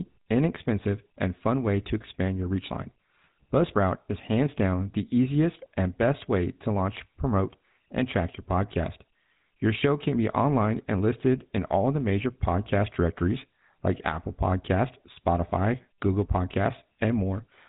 inexpensive, and fun way to expand your reach line. Buzzsprout is hands down the easiest and best way to launch, promote, and track your podcast. Your show can be online and listed in all the major podcast directories like Apple Podcast, Spotify, Google Podcasts, and more